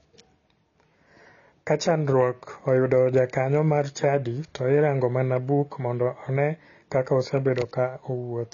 Ka chandruok oyudo jakanyo mar chadi to irango mana buk mondo one kaka osebedo ka owuotho.